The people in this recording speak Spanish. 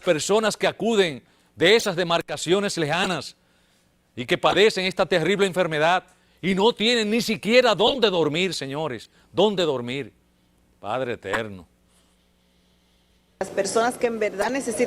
personas que acuden de esas demarcaciones lejanas y que padecen esta terrible enfermedad y no tienen ni siquiera dónde dormir, señores, dónde dormir. Padre eterno. Las personas que en verdad necesitan